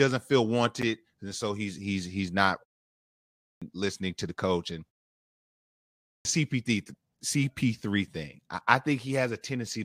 doesn't feel wanted and so he's he's he's not listening to the coach and the CP3 CP3 thing. I, I, think he has a tendency